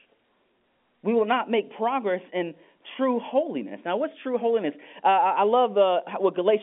We will not make progress in true holiness. Now, what's true holiness? Uh, I love uh, what Galatians